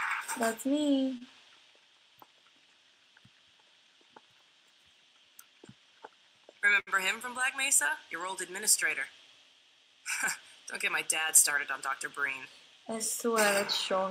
That's me. Remember him from Black Mesa? Your old administrator. Don't get my dad started on Dr. Breen. I swear that's Sean